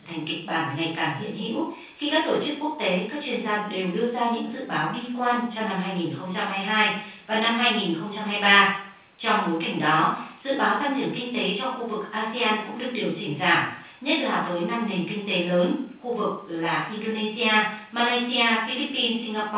thành kịch bản ngày càng hiện hữu khi các tổ chức quốc tế, các chuyên gia đều đưa ra những dự báo bi quan cho năm 2022 và năm 2023. Trong bối cảnh đó, dự báo tăng trưởng kinh tế cho khu vực ASEAN cũng được điều chỉnh giảm, nhất là với năm nền kinh tế lớn, khu vực là Indonesia, Malaysia, Philippines, Singapore